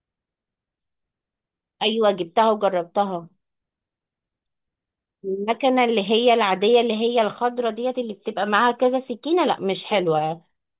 ايوه جبتها وجربتها المكنة اللي هي العادية اللي هي الخضرة ديت اللي بتبقى معاها كذا سكينة لا مش حلوة